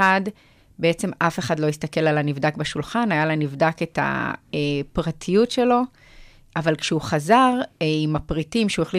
אחד, בעצם אף אחד לא הסתכל על הנבדק בשולחן, היה לנבדק את הפרטיות שלו, אבל כשהוא חזר אה, עם הפריטים שהוא החליט